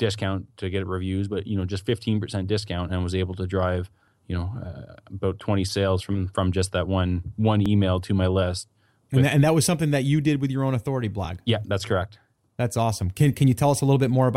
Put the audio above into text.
discount to get reviews, but you know just 15% discount, and was able to drive you know uh, about 20 sales from from just that one one email to my list. that, and that was something that you did with your own authority blog. Yeah, that's correct. That's awesome. Can, can you tell us a little bit more